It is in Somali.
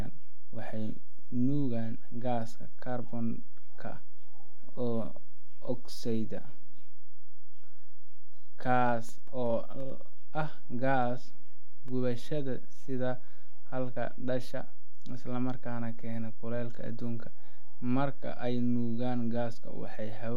waxay nugayin gaska ka bondaxidka, oo oxidaa, gaas oo ah guwashada sida halka dasha, islamarka gaano kulalka adunka, marka ay nugan gaska waxay hawada